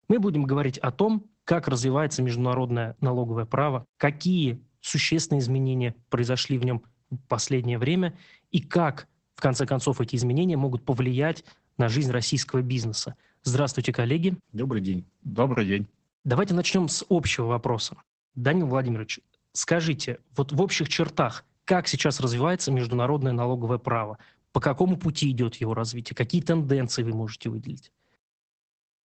мы будем говорить о том, как развивается международное налоговое право, какие существенные изменения произошли в нем в последнее время и как, в конце концов, эти изменения могут повлиять на жизнь российского бизнеса. Здравствуйте, коллеги. Добрый день. Добрый день. Давайте начнем с общего вопроса. Данил Владимирович, скажите, вот в общих чертах, как сейчас развивается международное налоговое право? По какому пути идет его развитие? Какие тенденции вы можете выделить?